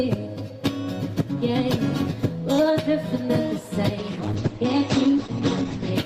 Yeah, we're drifting at the same Get you for nothing